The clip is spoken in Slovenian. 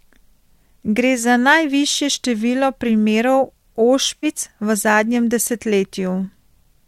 Gre za najvišje število primerov ošpic v zadnjem desetletju.